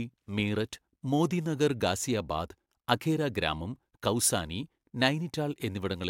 മീററ്റ്, മോദിനഗർ ഗാസിയാബാദ്, അഘേര ഗ്രാമം, കൗസാനി, നൈനിറ്റാൾ എന്നിവിടങ്ങളിലായിരുന്നു